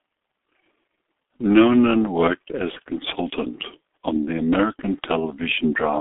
Noonan worked as a consultant on the American television drama